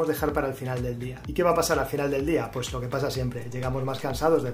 dejar para el final del día. ¿Y qué va a pasar al final del día? Pues lo que pasa siempre, llegamos más cansados